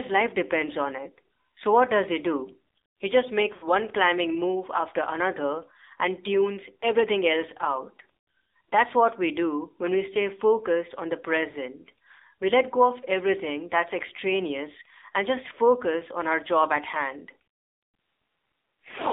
His life depends on it. So what does he do? He just makes one climbing move after another and tunes everything else out. That's what we do when we stay focused on the present. We let go of everything that's extraneous and just focus on our job at hand.